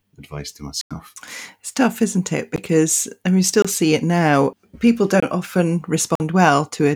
advice to myself. It's tough, isn't it? Because I mean, still see it now. People don't often respond well to a,